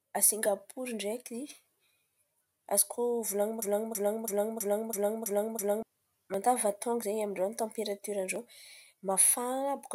A Singapory ndraiky, azoko volan̈y mandavan-taon̈o zen̈y tamperatioran-drô mafana, baka